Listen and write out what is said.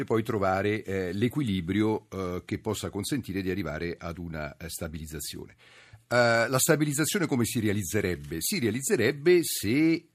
poi trovare eh, l'equilibrio eh, che possa consentire di arrivare ad una eh, stabilizzazione. Eh, la stabilizzazione come si realizzerebbe? Si realizzerebbe se